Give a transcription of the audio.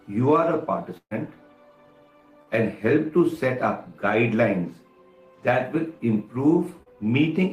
you are a participant and help to set up guidelines that will improve meeting